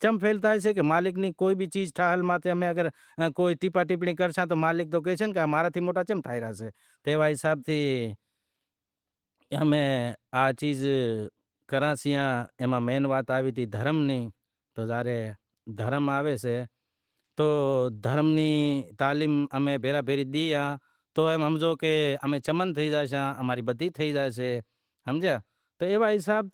ایئے نی زاوے پسے چیم کہ اتا رے مہانگوئی سئے، بھت رے ودہ میں ودہ ترن دیگیں کھائیسیں پر آگرلاں رو کرایو ستر اسی نوے ہزار روپیا کرایو تھئی زاشے، گریب مانڑاں ویچارا چھاں تے بوجھ کرے، تو اماری کوشش ای لاگل پڑی سئے